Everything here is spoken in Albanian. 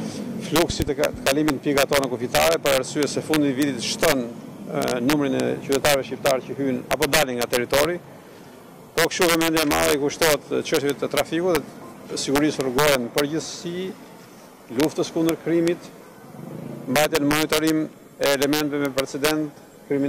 fluksit të kalimit në pika tonë në kufitare, për arsye se fundin vitit shtonë numrin e qytetarve shqiptarë që hynë apo dalin nga teritori, po këshu vëmendje madhe i kushtot qështëve të trafiku dhe sigurisë rrugore në përgjithsi, luftës kundër krimit, mbajtën monitorim e elementve me precedent